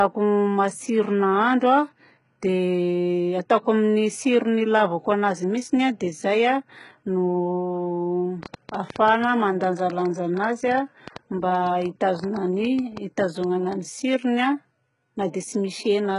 matsiro nahandro a, dia ataoko amin'ny tsirony ilavako anazy mihitsiny a. Dia izay a no ahafahana mandanjalanja anazy a mba hitazona ny hitazomanana ny tsirony a na dia tsy misy hena